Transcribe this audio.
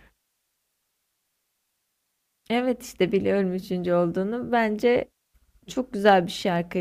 Evet işte biliyorum üçüncü olduğunu. Bence çok güzel bir şarkıydı.